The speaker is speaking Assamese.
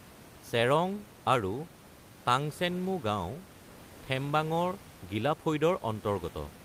চেৰং আৰু টাংচেনমু গাঁও থেমবাঙৰ গীলা ফৈদৰ অন্তৰ্গত।